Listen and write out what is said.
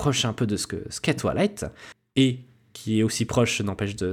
proche un peu de ce que qu'est Twilight et qui est aussi proche, n'empêche de